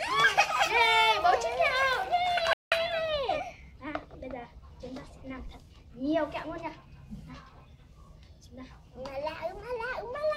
Yeah, bố chữ nhau Yeah À, bây giờ chúng ta sẽ làm thật nhiều kẹo luôn nha